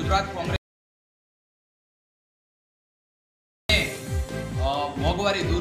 ગુજરાત કોંગ્રેસના અને મોંઘવારી દૂર